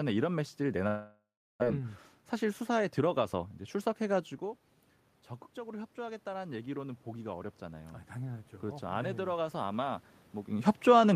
전에 이런 메시지를 내놨다라는 음. 사실 수사에 들어가서 이제 출석해가지고 적극적으로 협조하겠다라는 얘기로는 보기가 어렵잖아요. 아, 당연하죠. 그렇죠. 네. 안에 네. 들어가서 아마 뭐 협조하는